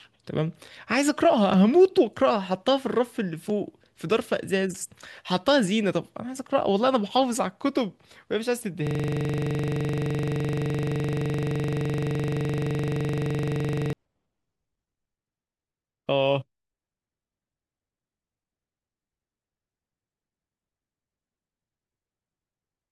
تمام عايز اقراها هموت واقراها حطها في الرف اللي فوق في ظرف ازاز حطها زينه طب انا عايز اقراها والله انا محافظ على الكتب وهي مش عايز تديها اه